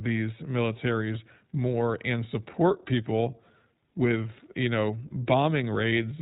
these militaries more and support people with, you know, bombing raids